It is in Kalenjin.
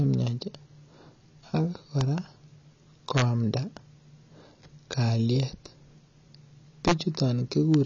chemiach, ak koraa koamda kalyet, bichuton kikuren